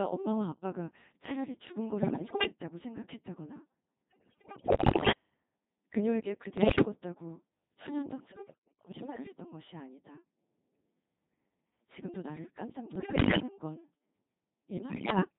엄마와 아빠가 차라리 죽은 거라면 좋겠다고 생각했다거나 혹은 그녀에게 그들이 죽었다고 천연덕스럽게 거짓말을 했던 것이 아니다. 지금도 나를 깜짝 놀라게 하는 건 이 말이다.